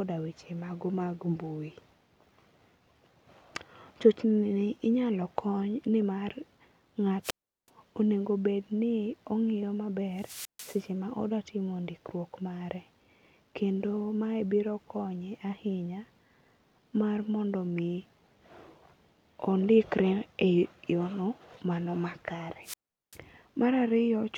koda weche mago mag mbui. Chchni ni inyalo kony ni mar ng'ato onego bed ni ong'iyo maber seche ma odwa timo ndikruok mare. Kendo mae biro konye ahinya mar mondo mi ondikre e yo no mano ma kare. Mar ariyo